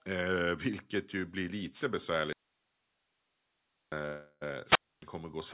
Eh, vilket ju blir lite besvärligt eh, kommer gå